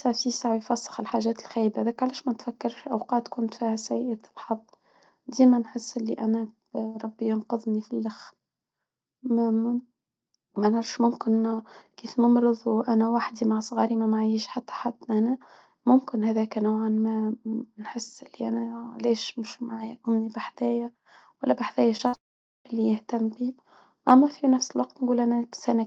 يفسر الحاجات الخايبة ذاك علاش ما نفكرش في اوقات كنت فيها سيئة الحظ ديما نحس ان انا ربي ينقذنى في الاخر كيفما مرضت انا وحدى مع صغارى مامعيش حد انا ممكن هذاك نوعا ما نحس انايعني معلش مش معايا امى بحدايا ولا بحدايا شخص لي يهتم بيا اما في نفس الوقت نقول انا